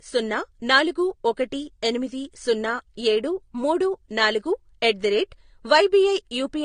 సున్నా నాలుగు ఒకటి ఎనిమిది సున్నా ఏడు మూడు నాలుగు ఎట్దరేట్ వైబిఐ యూపీఐ